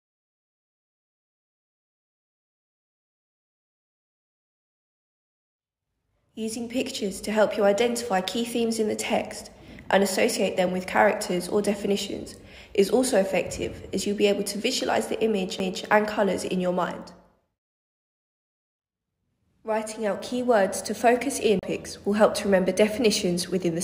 Using pictures to help you identify key themes in the text and associate them with characters or definitions is also effective as you'll be able to visualize the image and colors in your mind. Writing out keywords to focus in topics will help to remember definitions within the